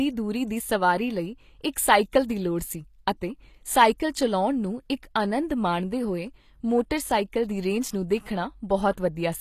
ਦੂਰੀ ਦੀ ਸਵਾਰੀ ਲਈ ਇੱਕ ਸਾਈਕਲ ਦੀ ਲੋੜ ਸੀ ਅਤੇ ਸਾਈਕਲ ਚੱਲਾਉਣ ਨੂੰ ਇੱਕ ਅਨੰਦ ਮਾਣਦੇ ਹੋਏ ਮੋਟਰ ਸਾਇਕਲ ਦੀ ਰੇਂਜ ਨੂੰ ਦੇਖਣਾ ਬਹੁਤ ਵਧੀਆ